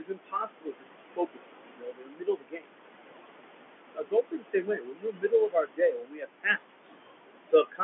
is impossible to, to focus them. You know, they're middle of a game. Adults are the same way. When we're middle of our day, when we have tasks to